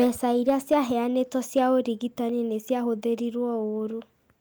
Mbeca iria ciaheanĩtwo cia ũrigitani nĩ cihũthĩrĩtũo ũũru ,